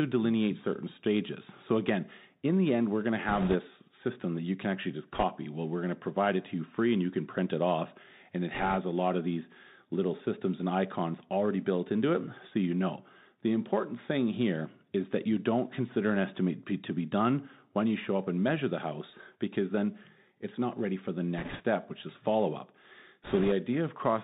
delineate certain stages. So again, in the end, we're going to have this system that you can actually just copy. Well, we're going to provide it to you free, and you can print it off, and it has a lot of these little systems and icons already built into it, so you know. The important thing here is that you don't consider an estimate to be done when you show up and measure the house, because then it's not ready for the next step, which is follow up. So the idea of crossing